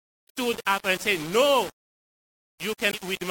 stood up and said, No, you cannot be with